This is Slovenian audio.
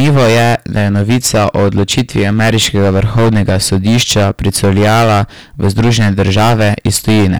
je, da je novica o odločitvi ameriškega vrhovnega sodišča pricurljala v Združene države iz tujine.